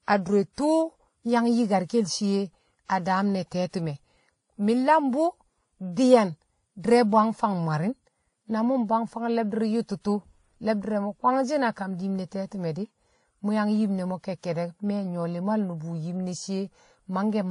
a dure tṵṵ yang yi̱karke̱l shiye a daam ne̱ te̱ti̱me̱, mi̱ lambṵ di̱ye̱n di̱re̱ bwang fang mwari̱ng na mṵ mbwang fang le̱bdi̱r yṵtṵtṵ le̱di̱r re̱ kwangshi̱n a kam yim ne̱ te̱ti̱me̱ di̱, mṵ yang yim ne̱ ke̱kke̱de̱k me̱ nyo̱ li̱mal nṵbṵ yim ne̱ shiye mangke̱